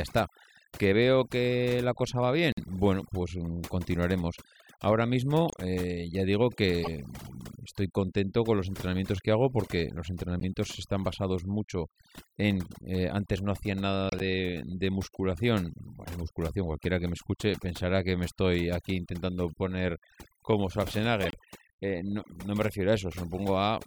está. Que veo que la cosa va bien, bueno, pues mm, continuaremos. Ahora mismo eh, ya digo que estoy contento con los entrenamientos que hago porque los entrenamientos están basados mucho eh, antes no hacían nada de, musculación, bueno, musculación, cualquiera que me escuche pensará que me estoy aquí intentando poner como Schwarzenegger. Eh, no, me refiero a eso, me pongo a